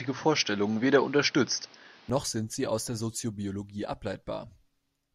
Vorstellungen weder unterstützt, noch sind sie aus der Soziobiologie ableitbar.